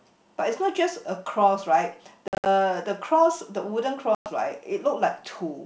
but is not just a cross right the the cross the wooden cross right it not like to